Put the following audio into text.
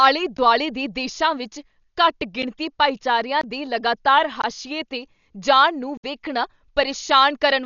ਆਲੇ ਦੁਆਲੇ ਦੇ ਦੇਸ਼ਾਂ ਵਿੱਚ ਘੱਟ ਗਿਣਤੀ ਭਾਈਚਾਰਿਆਂ ਦੇ ਲਗਾਤਾਰ ਹਾਸ਼ੀਏ 'ਤੇ ਜਾਣ ਨੂੰ ਵੇਖਣਾ ਪਰੇਸ਼ਾਨ ਕਰਨ